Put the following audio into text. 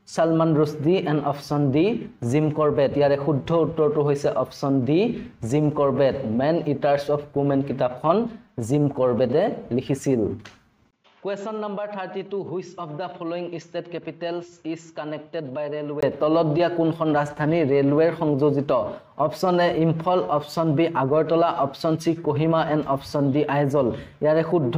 Salman Rushdie and option D Jim Corbett ইয়াৰে শুদ্ধ উত্তৰটো হৈছে option D Jim Corbett man eaters of Kumaon কিতাপখন জিম কৰবেদে লিখিছিল question number thirty two which of the following state capitals is connected by railway তলত দিয়া কোনখন ৰাজধানী ৰেলৱেৰ সংযোজিত option A Imphal option B Agartala option C Kohima and option D Aizawl ইয়াৰে শুদ্ধ